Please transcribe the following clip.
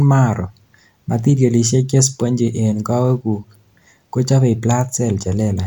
marrow, matirialisiek chespongy en kowek guk ,kochobei blood cells chelelach